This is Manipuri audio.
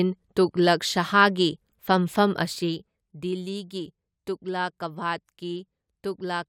ꯇꯨꯘꯂꯨꯛ ꯁꯥꯍꯒꯤ ꯐꯨꯝꯐꯝ ꯑꯁꯤ ꯗꯤꯜꯂꯤꯒꯤ ꯇꯨꯘꯂꯀꯥꯕꯥꯗꯀꯤ